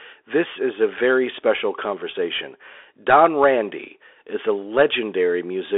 This is a very special conversation. Don Randi is a legendary musician.